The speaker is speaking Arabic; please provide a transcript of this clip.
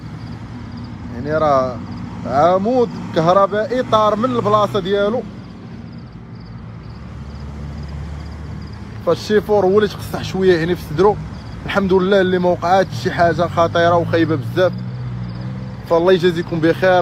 يعني راه عمود كهربائي طار من البلاصه ديالو فالشيفور هو اللي تقصح شويه يعني في صدرو الحمد لله اللي ما وقعاتش شي حاجه خطيره وخايبه بزاف فالله يجازيكم بخير